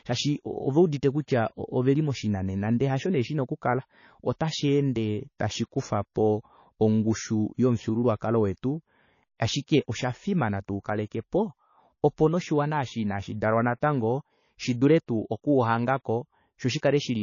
shaashi oveudite kutya oveli moshinanena ndee hasho nee shina okukala ota sheende tashikufapo ongushu yomufyuululwakalo wetu ashike oshafimana tuu kalekepo opo noshiwana eshi inashidalwa natango shidule tuu okuuhangako shoshikale shili